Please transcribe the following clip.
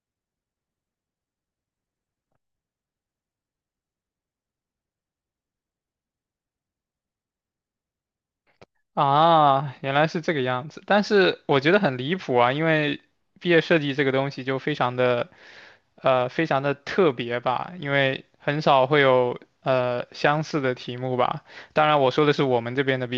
啊，原来是这个样子，但是我觉得很离谱啊，因为毕业设计这个东西就非常的，呃，非常的特别吧，因为很少会有呃相似的题目吧。当然，我说的是我们这边的毕